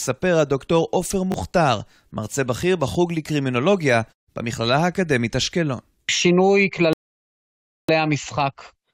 הדוקטור עופר מוכתר, מרצה בכיר בחוג לקרימינולוגיה במכללה האקדמית אשקלון. שינוי כללי המשחק